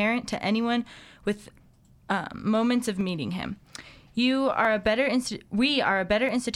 apparent to anyone with um, moments of meeting him. You are a better we are a better